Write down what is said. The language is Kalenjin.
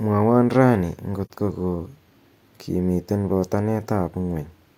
mwowon raini ng'ot ko komiten botanet ab nyweng'